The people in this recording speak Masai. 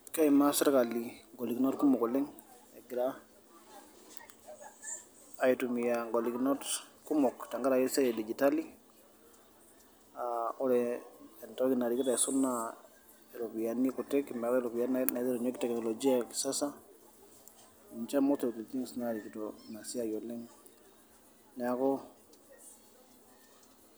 keimaa sirkali ng'olikinoot kumok egira aitumiaa ngoliknot kumok tenkaraki digitali wore entoki naisul oleng naa mpisai kutik metaii ropiyiani naiterunyieki technolojiaa ya kisasa neaku